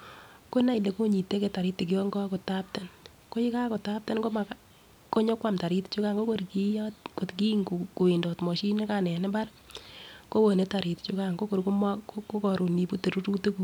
konai Ile konyitegee taritik yon kakotapten koyekakitapten konyokwam taritik chukan ko kor koyotyi kot kiikwendot moshinit nikan en imbar kowone taritik chukan kokor komo ko korun ibute rurutik